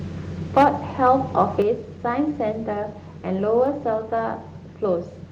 Port Health Office Science Centre and Lower Seletar Close